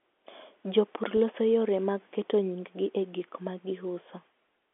Jopur loso yore mag keto nying'gi e gik ma giuso.